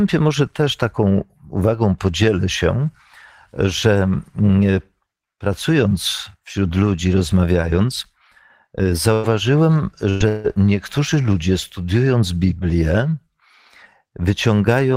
może też taką uwagą podzielę się, że pracując wśród ludzi, rozmawiając, E, zauważyłem, że niektórzy ludzie studiując Biblię, wyciągają